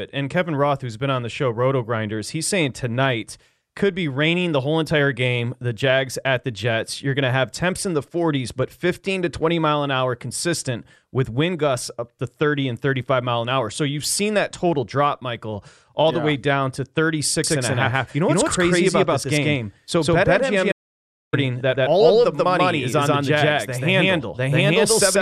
it. And Kevin Roth, who's been on the show, RotoGrinders, he's saying tonight could be raining the whole entire game. The Jags at the Jets. You're going to have temps in the 40s, but 15 to 20 mile an hour consistent with wind gusts up to 30 and 35 mile an hour. So you've seen that total drop, Michael, all yeah. the way down to 36 and a half. You know what's crazy about this game? So BetMGM reporting that all of the money is on the Jags. The handle, the handle 70%